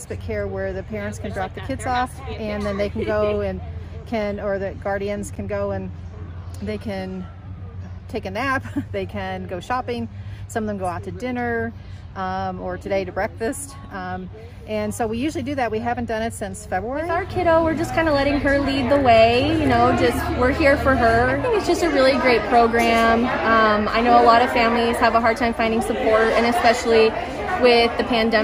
respite care where the parents can drop the kids off and then they can go and can, or the guardians can go and they can take a nap, they can go shopping, some of them go out to dinner, um, or today to breakfast. Um, and so we usually do that. We haven't done it since February. With our kiddo, we're just kind of letting her lead the way. You know, just we're here for her. I think it's just a really great program. Um, I know a lot of families have a hard time finding support, and especially with the pandemic